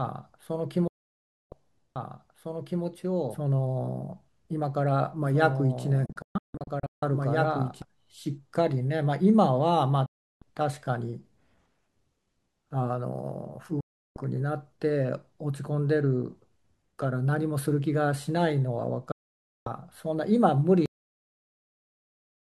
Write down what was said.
ら、その気持その今からまあ約1年間あるから、しっかりね、まあ、今はまあ確かにあの不格になって落ち込んでるから何もする気がしないのはわから、そんな今無理